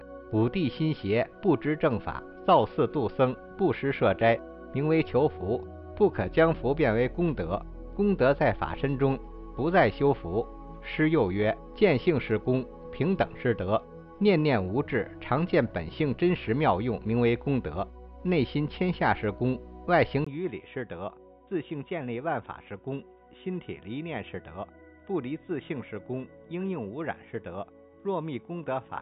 武帝心邪，不知正法，造寺度僧，不施设斋，名为求福，不可将福变为功德。功德在法身中。不再修福。师又曰：见性是功，平等是德；念念无滞，常见本性真实妙用，名为功德。内心谦下是功，外形于理是德；自性建立万法是功，心体离念是德，不离自性是功，应用无染是德。若觅功德法